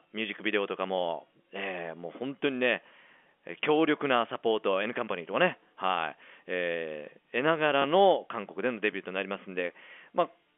あミュージックビデオとかも、えー、もう本当にね強力なサポート N カンパニーとかねはいえー、得ながらの韓国でのデビューとなりますんでまあ